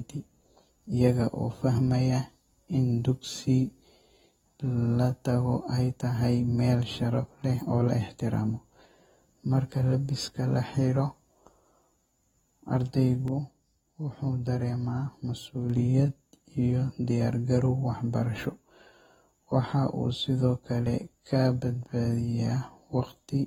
iyaga oo fahmaya in dugsi la tago ay tahay meel sharaf leh oo la ixtiraamo. Marka labbiska la xiro, ardaygu wuxuu dareemaa masuuliyad iyo diyaar garow waxbarasho. Waxa uu sidoo kale kaa badbaadiyaa waqti